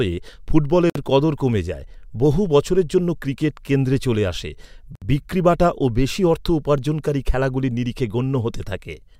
ফুটবলের কদর কমে যায়। বহু বছরের জন্য ক্রিকেট কেন্দ্রে চলে আসে। বিক্রিবাটা ও বেশি অর্থ উপার্জনকারী খেলাগুলির নিরিখে গণ্য হতে থাকে।